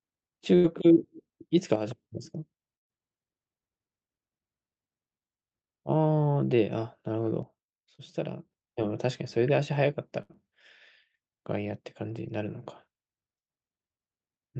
中学、いつから始めたんですかああ、で、あ、なるほど。そしたら、でも確かにそれで足早かったら外野って感じになるのか。う